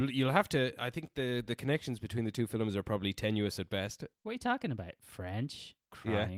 you'll have to. I think the the connections between the two films are probably tenuous at best. What are you talking about? French crime.